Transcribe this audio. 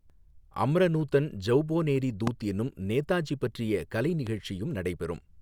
அம்ர நூதன் ஜௌபோநேரி தூத் என்னும் நேதாஜி பற்றிய கலை நிகழ்ச்சியும் நடைபெறும்.